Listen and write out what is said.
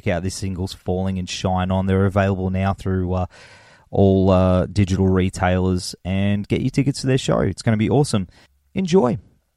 out this singles "Falling" and "Shine On." They're available now through uh, all uh, digital retailers, and get your tickets to their show. It's going to be awesome. Enjoy.